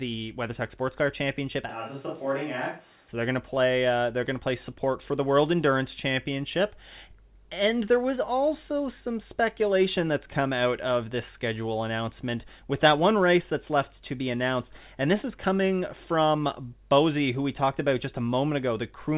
the WeatherTech Sports Car Championship as a supporting act. So they're going to play. Uh, they're going to play support for the World Endurance Championship. And there was also some speculation that's come out of this schedule announcement with that one race that's left to be announced. And this is coming from Bozi, who we talked about just a moment ago, the crew